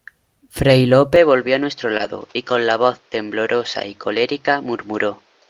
fray Lope volvió a nuestro lado, y con la voz temblorosa y colérica murmuró: